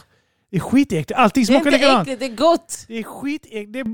Det är skitäckligt. Allting smakar likadant. Det är inte likadant. äckligt, det är gott. Det är skitäckligt.